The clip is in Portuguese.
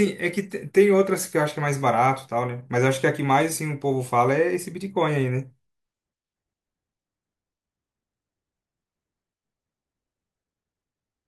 é que te- tem outras que eu acho que é mais barato e tal, né? Mas eu acho que a que mais assim, o povo fala é esse Bitcoin aí, né?